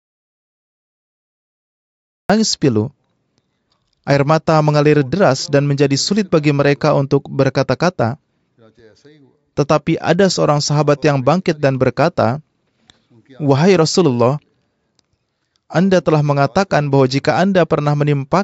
menangis pilu, air mata mengalir deras dan menjadi sulit bagi mereka untuk berkata-kata. Tetapi ada seorang sahabat yang bangkit dan berkata, "Wahai Rasulullah, anda telah mengatakan bahwa jika Anda pernah menimpakan